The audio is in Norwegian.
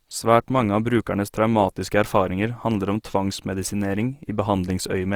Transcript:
Svært mange av brukernes traumatiske erfaringer handler om tvangsmedisinering i behandlingsøyemed.